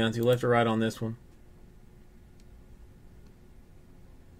down to. Left or right on this one.